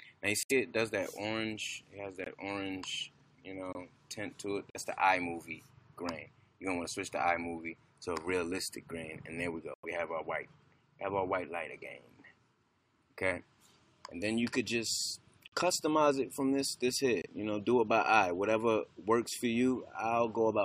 Now you see it does that orange, it has that orange, you know, tint to it. That's the iMovie grain. You're gonna wanna switch the iMovie to a realistic grain, and there we go. We have our white, have our white light again. Okay? And then you could just customize it from this this hit. You know, do it by eye. Whatever works for you, I'll go about